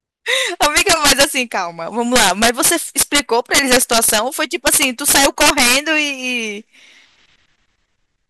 amiga, mas assim, calma, vamos lá. Mas você f- explicou pra eles a situação? Ou Foi tipo assim, tu saiu correndo e,